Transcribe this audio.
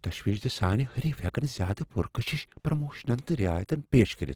تشویش زِ سانہِ حریف ہیکن زیادٕ پر کشش پروموشن تہٕ رعایِتہٕ پیش کٔرتھ